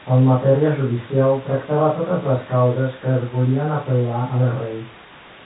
En matèria judicial tractava totes les causes que es volien apel·lar al rei.